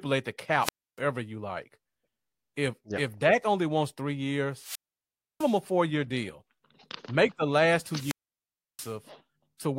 manipulate the cap however you like. If yeah. if Dak only wants three years, four year deal. Make the last to